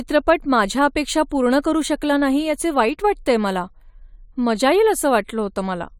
चित्रपट माझ्या अपेक्षा पूर्ण करू शकला नाही याचे वाईट वाटतेय मला. मजा येईल असं वाटलं होतं मला.